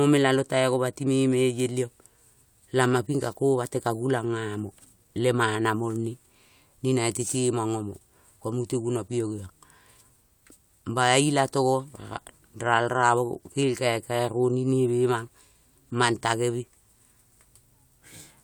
mo melalo me tai gobati me-eme iel io. Lamong kati ko kobati ka gulang nga mo le mana mo ne ni nai te te mong omo. Ko mute guno pi io geiong. Bai ilatogo ialramo gel ''kaikai''roni neme mang mang tangeme.